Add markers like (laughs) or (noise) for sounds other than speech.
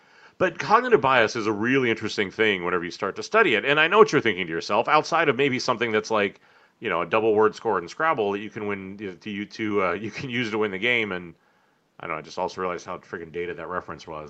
But cognitive bias is a really interesting thing whenever you start to study it. And I know what you're thinking to yourself, outside of maybe something that's like, you know, a double word score in Scrabble that you can win to you to uh, (laughs) you can use to win the game. And I don't know. I just also realized how freaking dated that reference was.